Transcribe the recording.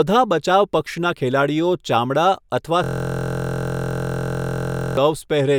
બધા બચાવ પક્ષના ખેલાડીઓ ચામડા અથવા ગ્લોવ્ઝ પહેરે